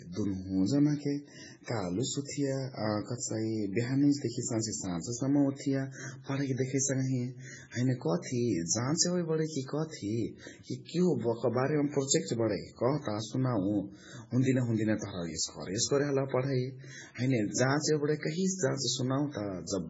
दुन्हु जना के कालु से ओथिया कथ कह्सइ बेह्निसे से देखी साझे साझ सम्म ओथिया पणइ देखइ सङ्हही । हैने कथी जाच यवइ बणइ कि कथी किहो बोका बारे पोर्जेक्ट बणइ कह ता सुनाउ हुन्दिनवा हुन्दिनवा तोहरा एस्करे एस्करे हलहा पणइ। हैने जाच यवइ बणइ कहिया से जाच सुनाउ ता जब्बण